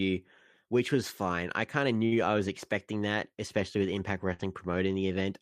view, which was fine. I kind of knew I was expecting that, especially with Impact Wrestling promoting the event.